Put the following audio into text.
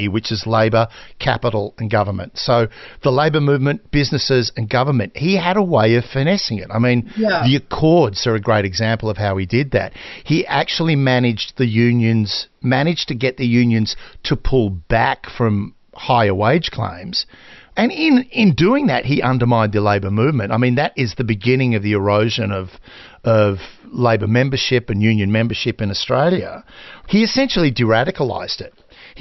which is labor, capital, and government. So the labor movement, businesses, and government, he had a way of finessing it. I mean, yeah. the Accords are a great example of how he did that. He actually managed the unions, managed to get the unions to pull back from higher wage claims. And in, in doing that, he undermined the labour movement. I mean, that is the beginning of the erosion of, of labour membership and union membership in Australia. He essentially de radicalised it.